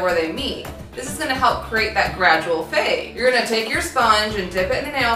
where they meet. This is going to help create that gradual fade. You're going to take your sponge and dip it in the nail